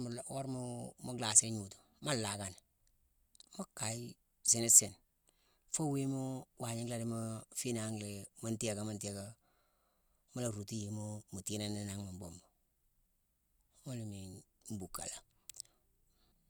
la-mu-worama-mu-loo-worama mu lhaasini gnotu, maa laakani. Mu kaye sini sine, foo wiima waagna nlhaa dimo fiinangh lhéé mu ntéékama ntééka, mu la rootu yééma mu tiinaa nini nangh maa bhuuma. Ghuna miine mbuu kala-ghuna